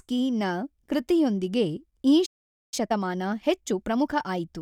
ಚಾಮ್ಸ್ಕಿನ ಕೃತಿಯೊಂದಿಗೆ ಈ ಶತಮಾನ ಹಚ್ಚು ಪ್ರಮುಖ ಆಯಿತು.